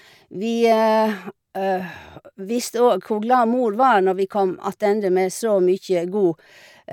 Vi visste òg hvor glad mor var når vi kom attende med så mye god